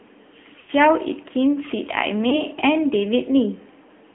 Seow Yit Kin Seet Ai Mee and David Lee